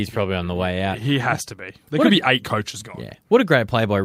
probably on the way out. He has to be. There what could a, be eight coaches gone. Yeah. What a great play by